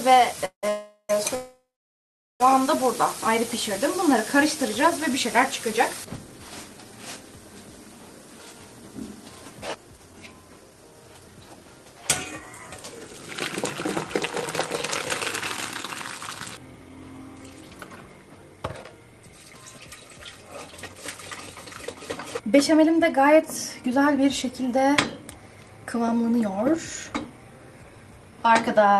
ve e, soğan da burada ayrı pişirdim. Bunları karıştıracağız ve bir şeyler çıkacak. Beşamelim de gayet güzel bir şekilde kıvamlanıyor. Arkada